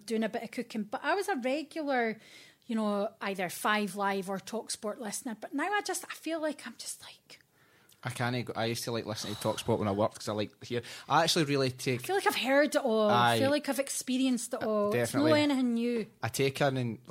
doing a bit of cooking. But I was a regular, you know, either Five Live or Talk Sport listener. But now I just, I feel like I'm just like, I can't. I used to like listening to Talksport when I worked because I like here. I actually really take. I feel like I've heard it all. I, I feel like I've experienced it all. Definitely, it's not anything new. I take an and